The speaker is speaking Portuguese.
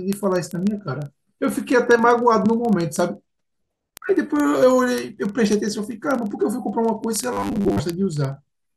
de falar isso na minha cara. Eu fiquei até magoado no momento, sabe? Aí depois eu, eu olhei, eu prestei atenção, eu fiquei, caramba, por que eu fui comprar uma coisa se ela não gosta de usar?